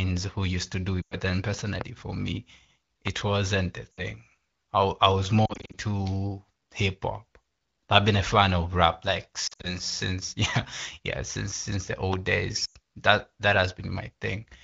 who used to do it, but then personally for me, it wasn't a thing. I, I was more into hip hop. I've been a fan of rap like since since yeah yeah since since the old days. That that has been my thing.